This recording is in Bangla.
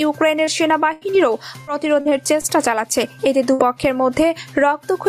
ইউক্রেনের সেনাবাহিনীরও প্রতিরোধের চেষ্টা চালাচ্ছে এতে দুপক্ষের মধ্যে রক্তক্ষয়ী